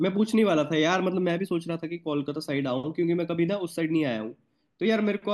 मैं पूछने वाला था यार मतलब मैं भी सोच रहा था कि कोलकाता साइड आऊँ क्योंकि मैं कभी ना उस साइड नहीं आया हूँ तो यार मेरे को